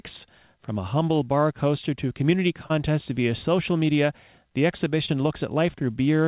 from a humble bar coaster to community contests via social media, the exhibition looks at life through beer